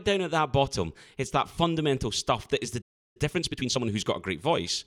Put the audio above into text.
down at that bottom. It's that fundamental stuff that is the difference between someone who's got a great voice